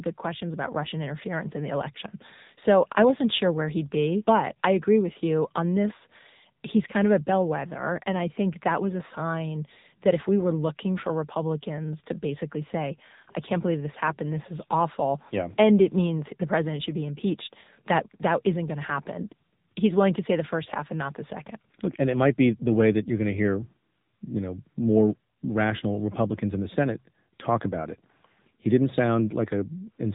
good questions about Russian intervention interference in the election. So I wasn't sure where he'd be, but I agree with you on this. He's kind of a bellwether. And I think that was a sign that if we were looking for Republicans to basically say, I can't believe this happened, this is awful, yeah. and it means the president should be impeached, that that isn't going to happen. He's willing to say the first half and not the second. Look, and it might be the way that you're going to hear, you know, more rational Republicans in the Senate talk about it. He didn't sound like a